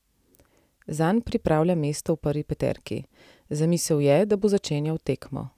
Zanj pripravlja mesto v prvi peterki: "Zamisel je, da bo začenjal tekmo.